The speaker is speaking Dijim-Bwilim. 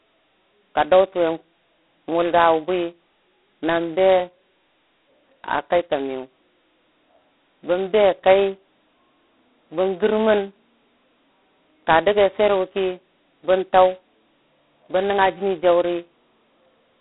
ka dautən we n'wʊlgawe bwi nan be a kaita miyʊ bən be kai biu gərmən ka dəkgai sweir wʊki bell tau bənnəngng jənni jauri